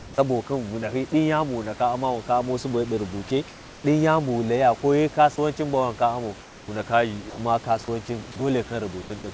wa ɗa ɗa, waɗawu layi waʒa ɗi makarantai, hyi ndaka C’u form sai wa yanau, wa yani sai ya ɗuva to, wa ɗa ƙhinna kaʒa, khin kaʒa, khin kaʒa, can be wu ndaka faka khin cani, ɗi ghi C’uwi Primry, ghi fakhi gma ɗi Jamiai da ghiɗi